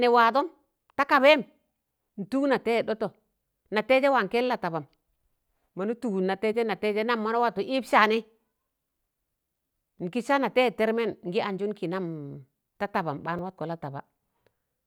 ne waadọm ta kabẹyim ntụg natẹiyẹ dọtọ natẹijẹ wa kẹn latabam mọ na tụgụt natẹiyẹ nateije watụ yip saanẹi ngi saa natẹiyẹ termen ngi anjụn ki nam tata ḅaan watkọ lataba